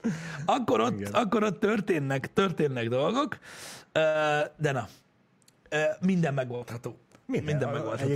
akkor ott, Igen. akkor ott történnek, történnek dolgok, de na, minden megoldható. Minden, minden megoldható.